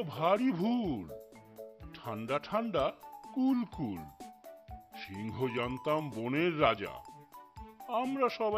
ভারী ভুল ঠান্ডা ঠান্ডা কুলকুল সিংহ জানতাম বনের রাজা আমরা সবাই